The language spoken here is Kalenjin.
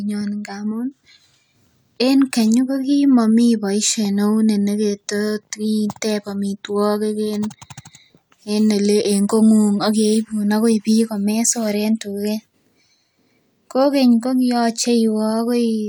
En olinyon ko kokimogimi ngamun en keny kiomomi boisioni ye totiteb amituokik en ele kokwet akeibun komesor en tuget. Kogeny koyoche iwe akoi